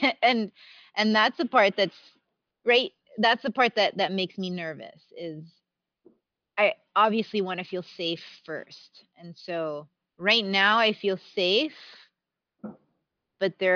and and that's the part that's right. That's the part that that makes me nervous is I obviously want to feel safe first. And so right now I feel safe, but there